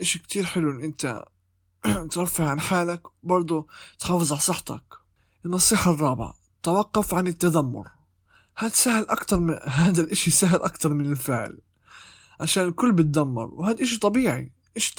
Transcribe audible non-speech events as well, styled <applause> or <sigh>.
إشي كتير حلو إن أنت <clears throat> ترفع عن حالك برضو تحافظ على صحتك النصيحة الرابعة توقف عن التذمر هاد سهل أكتر من <laughs> هذا الإشي سهل أكتر من الفعل عشان الكل بتدمر وهذا إشي طبيعي إشي